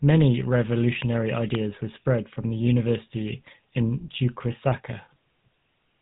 Many revolutionary ideas were spread from the University in Chuquisaca.